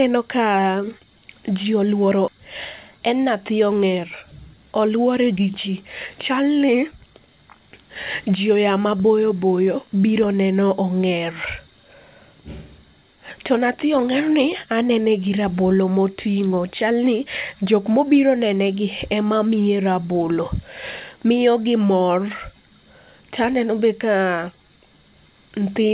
aneno ka ji olworo En nathi ong'er, olwore gi ji, chalni ji oya maboyo boyo biro neno ong'er. To nathi ong'erni anene gi rabolo moting'o, chalni jok mobiro nene gi emamiye rabolo. Miyogi mor. Taneno be ka nthindo